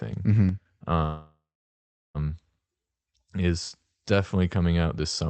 Mm-hmm um, is definitely coming out this summer